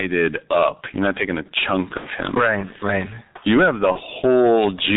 up. You're not taking a chunk of him. Right, right you have the whole